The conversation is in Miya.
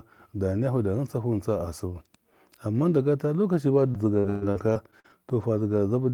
mada naja fu da ghɨntsafu ghɨnɨsa a sɨbɨ amman dagata lɔkaci badɨ dzɨga gangan ka to fa dzṫɨa zabɨ dzɨga gangan kato fa dzɨga zabṫ